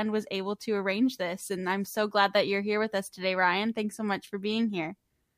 was able to arrange this. And I'm so glad that you're here with us today, Ryan. Thanks so much for being here.